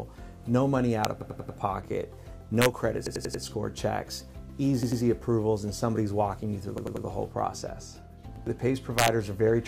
no money out of pocket, no credit score checks, easy approvals, and somebody's walking you through the whole process. The PACE providers are very